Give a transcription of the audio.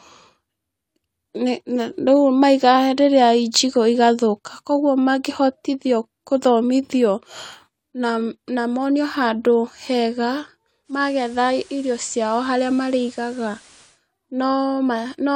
nĩ na rĩrĩa maiga i njigũ igathũka, koguo mangíhotithio kũthomithio na namonio handũ hega magetha irio ciao harĩa marĩigaga, noma,